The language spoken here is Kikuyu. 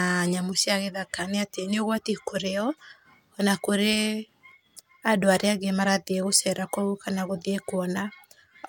nyamũ cia gĩthaka nĩ atĩ nĩ ũgwati kũrĩ o na kũrĩ ona kũrĩ andũ arĩa angĩ marathiĩ kũu kana gũthiĩ kwona